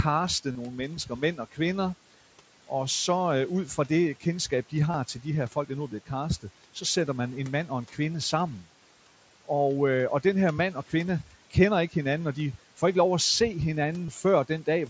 kaste nogle mennesker, mænd og kvinder, og så øh, ud fra det kendskab, de har til de her folk, der nu er blevet kastet, så sætter man en mand og en kvinde sammen. Og, øh, og den her mand og kvinde kender ikke hinanden, og de får ikke lov at se hinanden før den dag, hvor